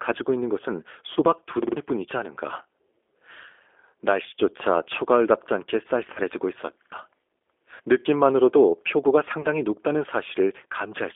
가지고 있는 것은 수박 두 덩이뿐이지 않은가. 날씨조차 초가을답지 않게 쌀쌀해지고 있었다. 느낌만으로도 표고가 상당히 높다는 사실을 감지할